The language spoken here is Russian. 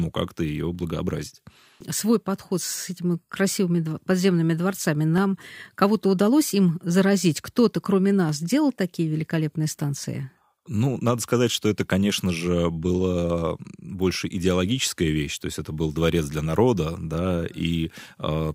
как-то ее благообразить. Свой подход с этими красивыми подземными дворцами нам кого-то удалось им заразить? Кто-то, кроме нас, делал такие великолепные станции? Ну, надо сказать, что это, конечно же, было больше идеологическая вещь, то есть это был дворец для народа, да, и э,